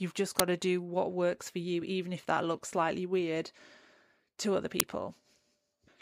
you've just got to do what works for you even if that looks slightly weird to other people